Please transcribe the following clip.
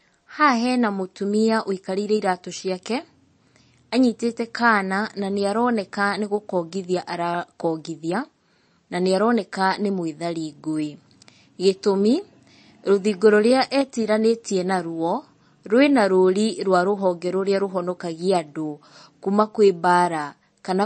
haha hena mũtumia ũikarĩire iratũ ciake anyitĩte kaana na nĩ aroneka nĩ gũkongithia arakongithia, na nĩ aroneka nĩ mwĩthari ngũĩ. Gĩtũmi, rũthingo rũrĩa etiranĩtie narwo rwĩna rũri, rwa rũhonge rũrĩa rũhonokagia andũ, kuma kwĩ mbara kana